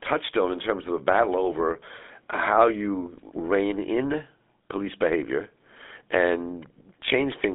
touchstone in terms of a battle over how you rein in police behavior and change things